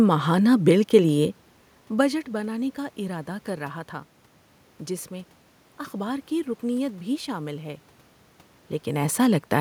ماہانہ بل کے لیے بجٹ بنانے کا ارادہ کر رہا تھا، جس میں اخبار کی رکنیت بھی شامل ہے، لیکن ایسا لگتا